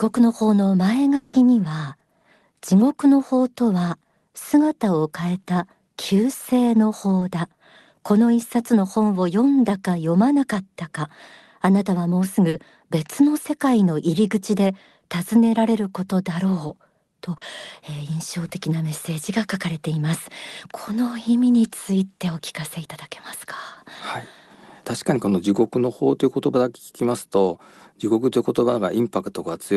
獄の法の前書きには地獄の法とは姿を変えた旧世の法だこの一冊の本を読んだか読まなかったかあなたはもうすぐ別の世界の入り口で尋ねられることだろうと、えー、印象的なメッセージが書かれていますこの意味についてお聞かせいただけますかはい確かにこの地獄の法という言葉だけ聞きますと地獄という言葉がインパクトが強